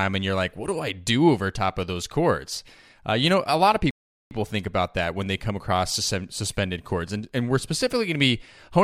time, and you're like, what do I do over top of those chords? Uh, you know, a lot of people think about that when they come across sus- suspended chords, and, and we're specifically going to be